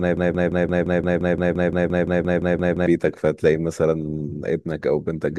انا بيتك فتلاقي مثلا ابنك او بنتك